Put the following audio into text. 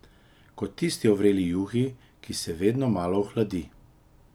Kot tisto o vreli juhi, ki se vedno malo ohladi.